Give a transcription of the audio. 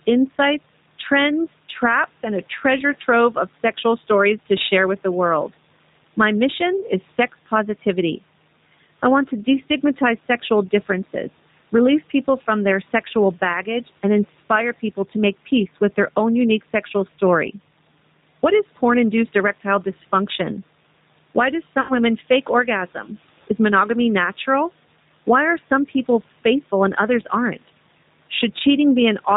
insights, trends, traps, and a treasure trove of sexual stories to share with the world. My mission is sex positivity. I want to destigmatize sexual differences, release people from their sexual baggage, and inspire people to make peace with their own unique sexual story. What is porn induced erectile dysfunction? Why does some women fake orgasm? Is monogamy natural? Why are some people faithful and others aren't? Should cheating be an